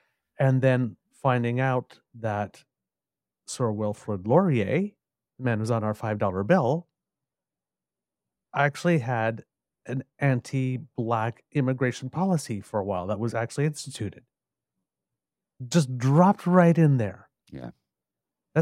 And then finding out that Sir Wilfrid Laurier, the man who's on our $5 bill, actually had an anti black immigration policy for a while that was actually instituted. Just dropped right in there. Yeah.